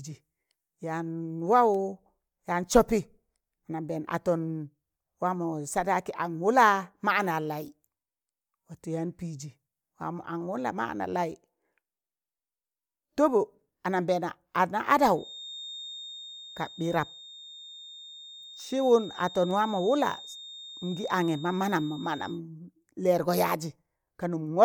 yaan waụ yaan sọpị anambẹẹn a tọn wọmọ sadaki an wụla ma ana laị watụ yaan pịịzị wamọ an wụla ma analaị, tọbọ anambẹẹna ana adaụ ka bị rap, sịwụn atọn wọmọ wụla ingi anyẹ ma manam mọ manam lẹrgọ yaazị ka nụm